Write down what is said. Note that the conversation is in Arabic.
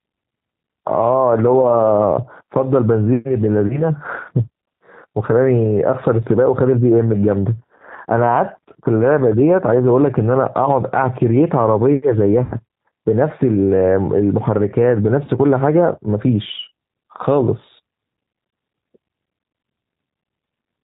اه اللي هو فضل بنزين ابن اللذينه وخلاني اخسر السباق وخد البي ام الجامده انا قعدت في اللعبه ديت عايز اقول لك ان انا اقعد اعكريت عربيه زيها بنفس ال- المحركات بنفس كل حاجه مفيش خالص